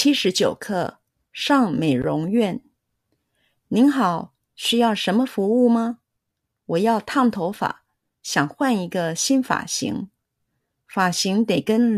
十九课，上美容院。您好，需要什么服务吗？我要烫头发，想换一个新发型。发型得跟